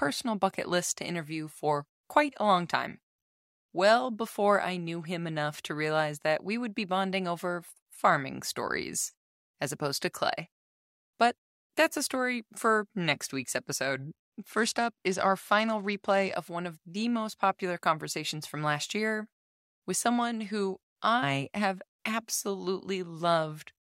personal bucket list to interview for quite a long time. Well, before I knew him enough to realize that we would be bonding over farming stories as opposed to clay. But that's a story for next week's episode. First up is our final replay of one of the most popular conversations from last year with someone who I have absolutely loved